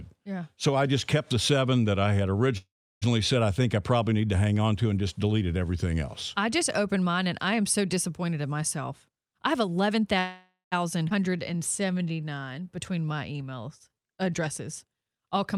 Yeah. So I just kept the seven that I had originally said I think I probably need to hang on to and just deleted everything else. I just opened mine and I am so disappointed in myself. I have 11,479 between my emails addresses, all